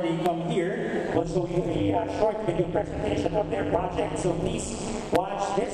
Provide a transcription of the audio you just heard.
they come here, we'll show you a uh, short video presentation of their project. So please watch this